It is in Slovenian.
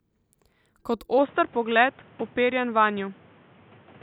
Kot oster pogled, uperjen vanju.